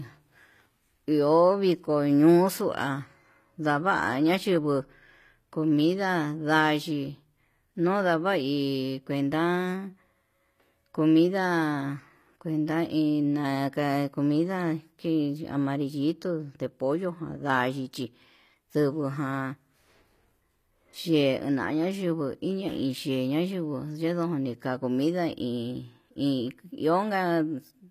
iho viko ñuxua ndava nachinguo, comida ndachi no ndavai kuenta comida kuenta naka comida kii amarillito, nde pollo nai xhichi ndungu jan yee nanga yungu iñe iye'e, nayungu yendujan ni ka'a comida iin iin niunka